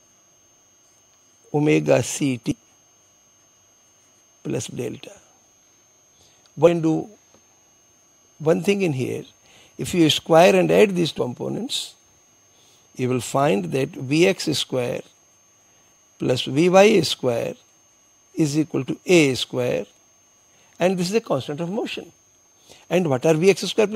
omega Ct plus delta. One can do one thing in here. If you square and add these two components, you will find that Vx square plus Vy square is equal to A square and this is a constant of motion. And what are Vx square